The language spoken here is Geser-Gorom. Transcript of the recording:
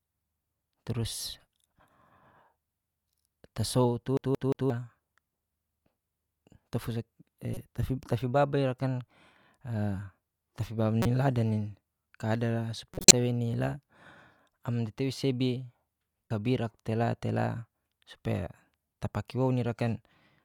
trus tasoutura tafibaba ira kan tafibabani ladanin kadara supaya tei wenila amdi tei sebi kabirak tela tela supaya tapakewou nirakan